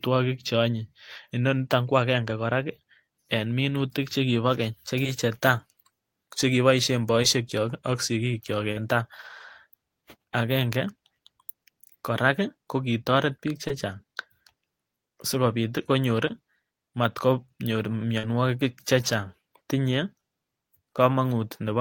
omitwokii cheonyiny, Inoniton ko agenge koraa en minutik chekibo keny chekichetai chekiboishen boishek kyok ak sikikyok en tai, agenge korak kii kokitoret bik chechang sikobit tii konyori, motkonyor mionwokik chechang tiny komongut nebo